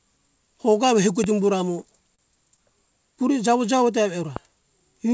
hougawe huket umbura mo puri jawo jawo te ve eora